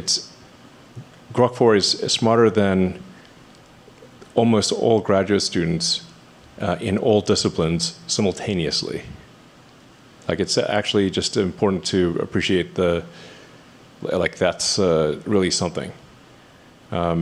it's Grok 4 is smarter than almost all graduate students uh, in all disciplines simultaneously. Like it's actually just important to appreciate the like that's uh, really something. Um,